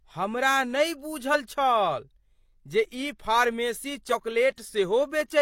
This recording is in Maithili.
हमरा नहि बूझल छल जे ई फार्मेसी चॉकलेट सेहो बेचैत